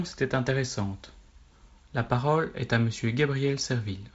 était intéressante ! La parole est à Monsieur Gabriel Serville.